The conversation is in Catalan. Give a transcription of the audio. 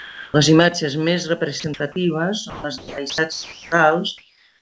Les imatges més representatives són les de paisatges rurals,